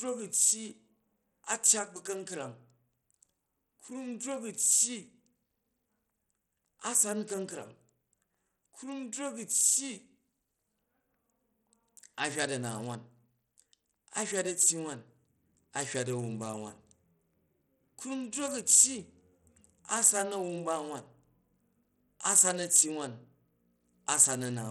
drok u̱ tyyi a tyka bu̱ kankrang, krum drok u̱ tyyi a̱ san ka̱nkrang, krum drok u tyyi a hywat a̱na wan, a̱ hywat a̱tyyi wan, a hywat a̱ wumba wan krum drok u̱ tyyi a san a̱wamba wan a san a̱tyyi wan a san a̱na